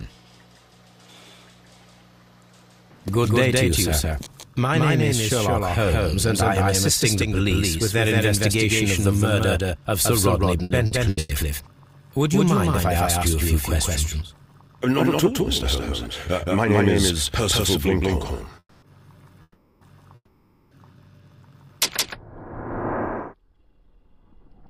Good day to you, sir. My name is Sherlock Holmes, and I am assisting the police with their investigation of the murder of Sir Rodney Bentcliffe. Would you mind if I asked you a few questions? Not at all, Mr. Holmes. Uh, my name is Percival Blinkhorn.